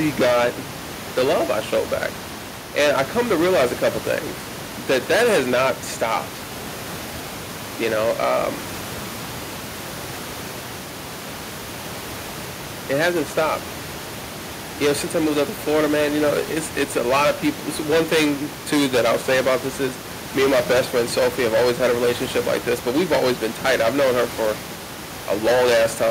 got the love I showed back. And I come to realize a couple things that that has not stopped. You know, um it hasn't stopped you know, since I moved out to Florida, man, you know, it's it's a lot of people. So one thing too that I'll say about this is me and my best friend Sophie have always had a relationship like this, but we've always been tight. I've known her for a long ass